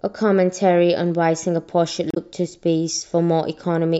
A commentary on why Singapore should look to space for more economic